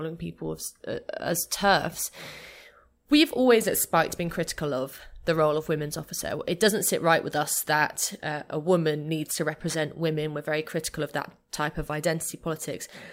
calling people of, uh, as TERFs. We've always at Spiked been critical of the role of women's officer. It doesn't sit right with us that uh, a woman needs to represent women. We're very critical of that type of identity politics.